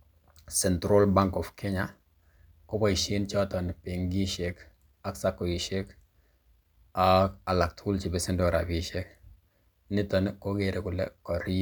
Central Bank of Kenya koboisien choton benkishek ak SACCOishek ak alak tugul che besendo rabishek niton kogere kole korip